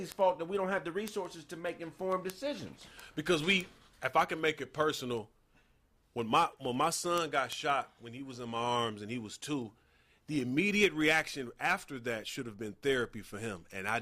fault that we don't have the resources to make informed decisions? Because we, if I can make it personal, when my when my son got shot when he was in my arms and he was two, the immediate reaction after that should have been therapy for him, and I